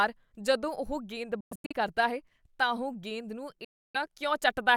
ਵਾਰ ਜਦੋਂ ਉਹ ਗੇਂਦਬਾਜ਼ੀ ਕਰਦਾ ਹੈ ਤਾਂ ਉਹ ਗੇਂਦ ਨੂੰ ਤਰ੍ਹਾਂ ਕਿਉਂ ਚੱਟਦਾ